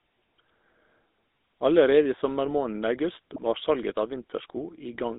Allerede i sommermåneden august var salget av vintersko i gang